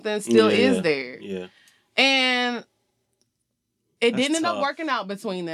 something still yeah, is there. Yeah. And it That's didn't end tough. up working out between